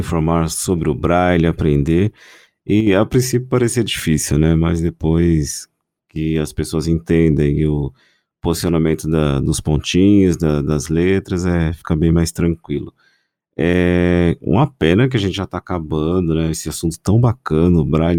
informar sobre o Braille, aprender. E a princípio parecia difícil, né? Mas depois que as pessoas entendem o posicionamento da, dos pontinhos, da, das letras, é, fica bem mais tranquilo. É uma pena que a gente já está acabando, né? Esse assunto tão bacana, o Braille,